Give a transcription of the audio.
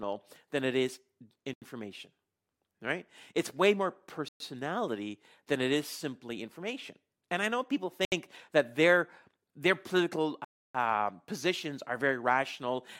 than it is information, right? It's way more personality than it is simply information. And I know people think that their their political uh, positions are very rational